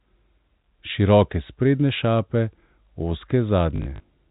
Široke sprednje šape, ozke zadnje.